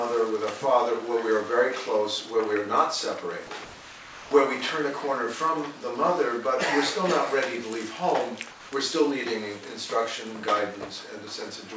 mother, with our father, where we are very close, where we are not separated where we turn a corner from the mother, but we're still not ready to leave home. We're still needing instruction, guidance, and a sense of